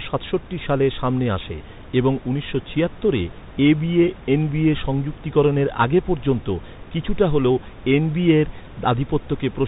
সাতষট্টি সালে সামনে আসে এবং উনিশশো ছিয়াত্তরে এবিএ এনবিএ সংযুক্তিকরণের আগে পর্যন্ত, কিছুটা হলেও এন.বি.এর আধিপত্যকে